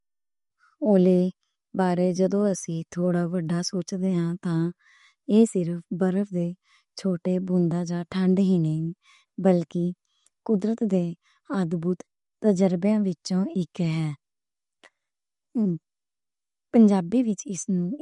اولے بارے جدوں اسی تھوڑا وڈا سوچدے آں تاں، ایہ صرف برف دے چھوٹے بوند آں جا ٹھنڈ ہی نہیں، بلکہ قدرت دے عجوبہ تجربیاں وچوں اک ہے۔ پنجابی وچ